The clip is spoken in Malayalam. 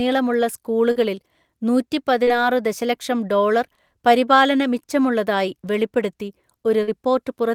സ്കൂളുകളിൽ നൂറ്റിപ്പതിനാറു ദശലക്ഷം ഡോളർ പരിപാലന മിച്ചമുള്ളതായി വെളിപ്പെടുത്തി ഒരു റിപ്പോർട്ട്